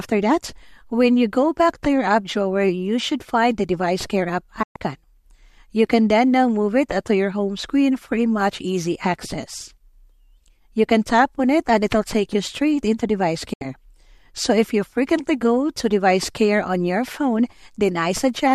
after that, when you go back to your app drawer, you should find the device care app icon. You can then now move it to your home screen for a much easy access. You can tap on it and it'll take you straight into device care. So if you frequently go to device care on your phone, then I suggest